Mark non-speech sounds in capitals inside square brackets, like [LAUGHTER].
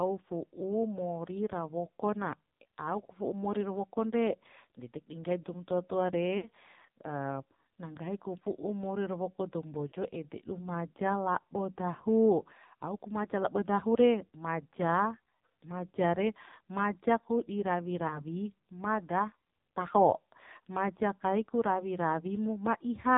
fu'u mori ra woko na eau ku fu'u morir wokon re ndedek di nggahi doum tua tua re [HESITATION] na nggahi ku fu'u morir woko dou mbojo ede du maja labo dahu au ku maja labo dahu re maja [NOISE] maja re maja ku di rawi rawi ma da taho maja kai ku rawi rawi mu ma iha